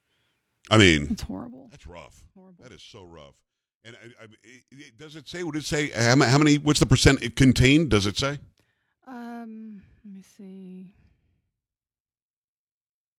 I mean, it's horrible. That's rough. horrible. That is so rough. And I, I, it, does it say? Would it say how many? What's the percent it contained? Does it say? Um, let me see.